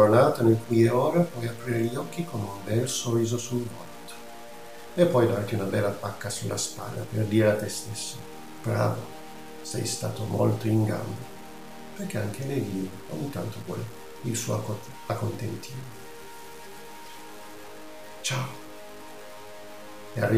nel qui e ora, puoi aprire gli occhi con un bel sorriso sul volto. E poi darti una bella pacca sulla spalla per dire a te stesso, bravo, sei stato molto in gamba perché anche Leghino ogni tanto vuole il suo accontentino. Ciao e